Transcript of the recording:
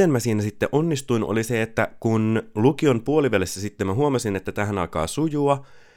mä siinä sitten onnistuin oli se, että kun lukion puolivälissä sitten mä huomasin, että tähän alkaa sujua,